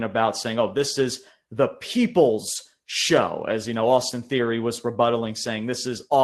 about saying, "Oh, this is the people's show," as you know, Austin Theory was rebuttaling, saying, "This is